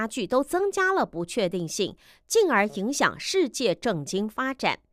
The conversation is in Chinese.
剧，都增加了不确定性，进而影响世界政经发展。